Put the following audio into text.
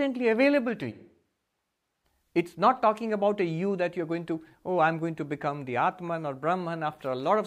available to you. It's not talking about a you that you're going to, oh, I'm going to become the Atman or Brahman after a lot of